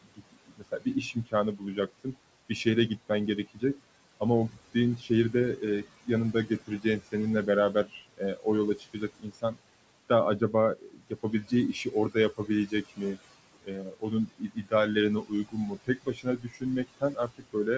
gid- mesela bir iş imkanı bulacaksın, bir şehre gitmen gerekecek. Ama o gittiğin şehirde e, yanında getireceğin seninle beraber e, o yola çıkacak insan da acaba e, yapabileceği işi orada yapabilecek mi? e, onun i- ideallerine uygun mu? Tek başına düşünmekten artık böyle